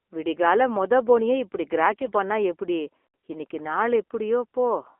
விடிகாலை மொத போனியே இப்படி கிராக்கி பண்ணா எப்படி? இன்னிக்கு நாள் எப்படியோ போ.